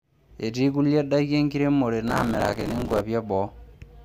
Etii kulie daiki enkiremore naamirakini nkwapi e boo.